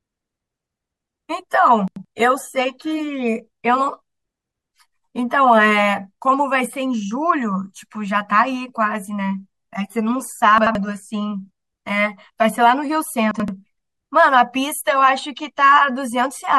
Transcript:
Então, eu sei que eu não Então, é, como vai ser em julho, tipo, já tá aí quase, né? Vai ser num sábado, assim, né? Vai ser lá no Rio Centro. Mano, a pista eu acho que tá 200